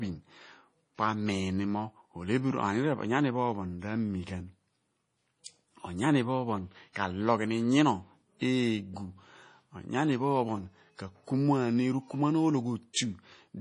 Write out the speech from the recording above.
po amiin ni mo onyani pho ophon ra/mi ghan mo, onyani pho ophon k'alogh ni nyodi eegu, mo onyani pho ophon k'akumuan ni rukumuan ologhiotu